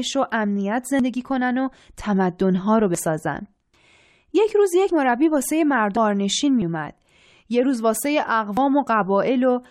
و امنیت زندگی کنن و تمدنها رو بسازن. یک روز یک مربی واسه مردم قارنشین میومد. یه روز واسه اقوام و قبائل و